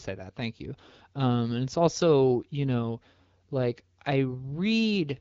say that. Thank you. Um, and it's also you know like I read